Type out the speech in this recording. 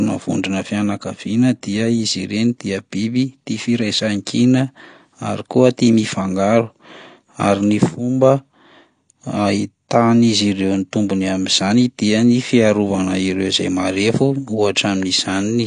vondrona fianakaviana dia izy ireny dia biby tia firaisan-kina ary koa tia mifangaro, ary ny fomba ahitan'izy ireo ny tombony amin'izany dia ny fiarovana ireo zay marefo ohatra amin'izany ny